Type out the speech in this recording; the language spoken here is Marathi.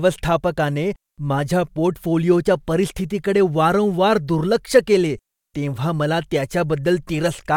व्यवस्थापकाने माझ्या पोर्टफोलिओच्या परिस्थितीकडे वारंवार दुर्लक्ष केले तेव्हा मला त्याच्याबद्दल तिरस्कार